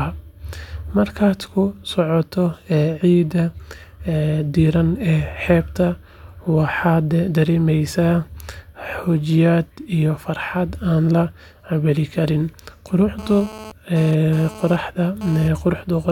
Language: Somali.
markaad kusocoyo cida waxaa daremeysa farxaad marke